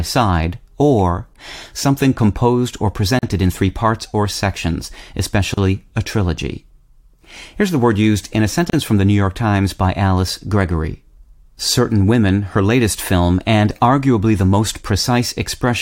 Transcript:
side, or something composed or presented in three parts or sections, especially a trilogy. Here's the word used in a sentence from the New York Times by Alice Gregory. Certain Women, her latest film, and arguably the most precise expression